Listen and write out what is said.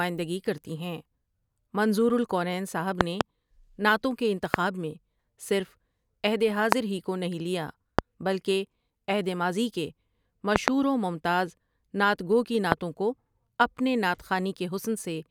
نمائندگی کرتی ہیں منظور الکونین صاحب نے نعتوں کے انتخاب میں صرف عہد حاضر ہی کو نہیں لیا بلکہ عہد ماضی کے مشہور و ممتاز نعت گو کی نعتوں کو اپنے نعت خوانی کے حسن سے